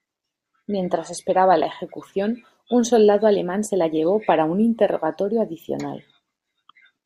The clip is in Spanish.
Mientras esperaba la ejecución, un soldado alemán se la llevó para un "interrogatorio adicional".